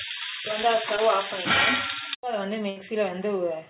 வந்து stove off பண்ணிட்டேன் வந்து மிக்சியில் வந்து